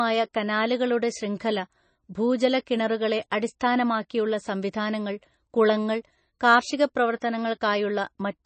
കനാലുകളുടെ ശൃംഖല, ഭൂജല കിണറുകളെ അടിസ്ഥാനമാക്കിയുള്ള സംവിധാനങ്ങൾ, കുളങ്ങള്‍, കാർഷിക പ്രവർത്തനങ്ങൾക്കായുള്ള മറ്റ്